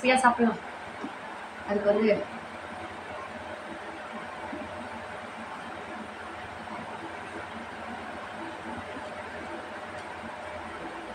சாப்பிடலாம் அதுக்கு வந்து